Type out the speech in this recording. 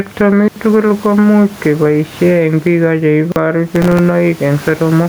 Nephrectomy tugul ko much keboishe eng' biko che iboru chununoik eng' soromok.